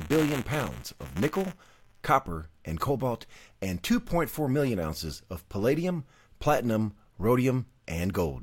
billion pounds of nickel, copper, and cobalt, and 2.4 million ounces of palladium, platinum, rhodium, and gold.